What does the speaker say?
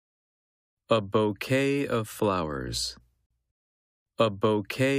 a bouquet of flowers a bouquet